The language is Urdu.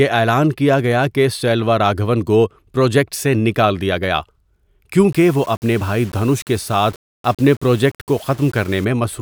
یہ اعلان کیا گیا کہ سیلوارگھون کو پروجیکٹ سے نکال دیا گیا، کیونکہ وہ اپنے بھائی دھنوش کے ساتھ اپنے پروجیکٹ کو ختم کرنے میں مصروف